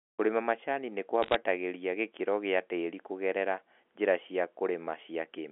Kũrĩma macani ni kũambatagĩria gĩkĩro gĩa tĩri kũgerera njĩra cia kũrĩma cia